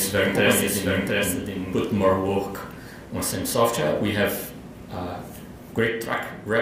the company is very interested in, in, put more work on OSM software. We have a great track